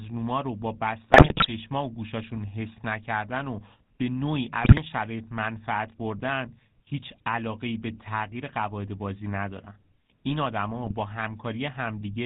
مظلوما رو با بستن چشما و گوشاشون حس نکردن و به نوعی از این شرایط منفعت بردن هیچ علاقه به تغییر قواعد بازی ندارن این آدما با همکاری همدیگه